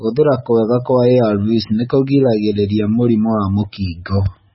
Kũhũthĩra kwega kwa ARVs nĩkũgiragĩrĩria mũrimũ wa mũkingo.